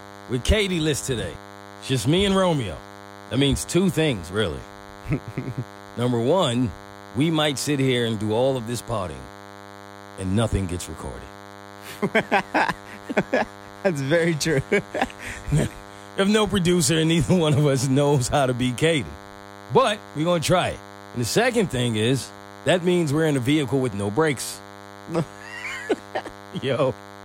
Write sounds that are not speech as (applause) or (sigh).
With Keity list today. It's just me and Romeo. That means two things, really. (laughs) Number one, we might sit here and do all of this potting and nothing gets recorded. (laughs) That's very true. (laughs) if no producer and neither one of us knows how to be Keity. But we're going to try it. And the second thing is that means we're in a vehicle with no brakes. Yo.